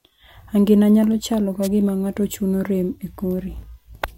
Angina nyalo chalo ka gima ng'ato chuno rem e kori.